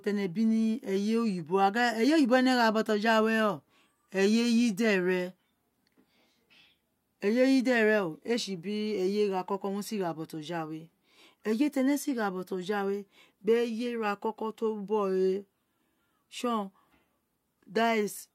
bi ni eyewe oyibo agin eye oyibo owun ere gha botoka we reen o eye yoderen eye yide ren etsi bi eye gha koko owun osi gha bojawe ey teri a si gja bojawe di eye gha ni ira ti o bogho we tson